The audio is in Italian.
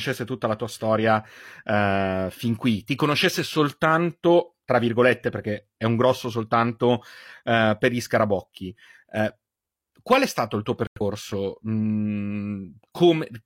conoscesse tutta la tua storia uh, fin qui, ti conoscesse soltanto, tra virgolette, perché è un grosso soltanto uh, per gli scarabocchi, qual è stato il tuo percorso? Mm, come,